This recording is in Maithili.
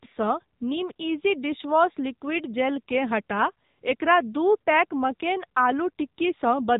कार्टसँ निमइजी डिशवॉश लिक्विड जेल केँ हटा एकरा दू पैक मक्केन आलू टिक्की सँ